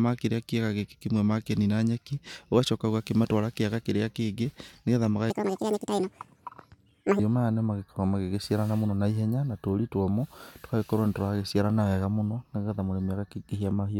makĩrĩa kia gagĩkĩ makĩnina nyeki, ũgacoka ũgakĩmĩtwara kĩaga kĩrĩa kĩngĩ, nĩgetha magagĩgĩkorwo magĩkĩrĩa nyeki ta ĩno. Mahiũ maya nĩmagĩgĩkoragwo magĩgĩciarana mũno na ihenya na tũkĩrĩ twamo tũgagĩgĩkorwo nĩ tũraciarana wega mũno na nĩgetha mũrĩmi agakĩingĩhia mahiũ